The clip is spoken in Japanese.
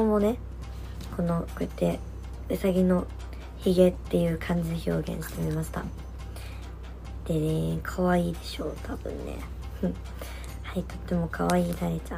をね、この、こうやって、うさぎのひげっていう感じで表現してみました。でね、かわいいでしょう、多分ね。はい、とっても可愛いダレちゃ